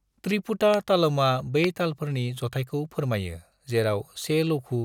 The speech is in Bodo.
त्रिपुटा तालमआ बै तालफोरनि जथायखौ फोरमायो जेराव 1 लघु